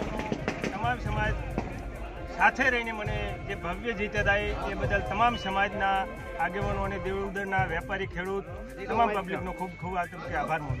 સાથે રહીને મને જે ભવ્ય જીત અદાય એ બદલ તમામ સમાજના આગેવાનો અને દેવળદરના વેપારી ખેડૂત તમામ પબ્લિકનો ખૂબ ખૂબ આભાર માનું